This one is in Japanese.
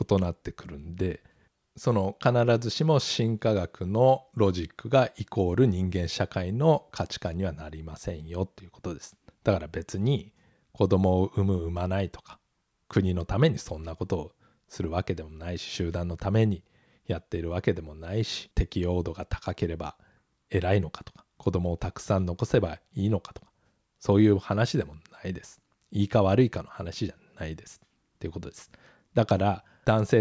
異なってくるんでその必ずしも進化学のロジックがイコール人間社会の価値観にはなりませんよということです。だから別に子供を産む産まないとか国のためにそんなことをするわけでもないし集団のためにやっているわけでもないし適用度が高ければ偉いのかとか子供をたくさん残せばいいのかとかそういう話でもないです。いいか悪いかの話じゃないです。っていうことです。だから男性